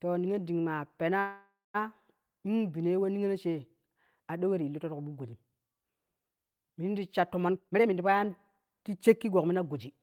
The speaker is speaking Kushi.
to niyo deen ma pene bino ye bino shii, a ɗon. we ti clina ti ku buk goji, min ti sha'a toromon mere, me ti yani ti shakki guk mina goji